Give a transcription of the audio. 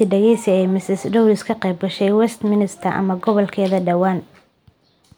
dhageysi ee Ms Dorries ay ka qeybgashay Westminster ama gobolkeeda dhawaan.